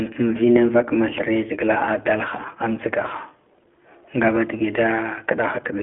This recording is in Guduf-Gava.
vine vak man thire yuzgila a dalha amtsigaha nga ba dige da kiɗaha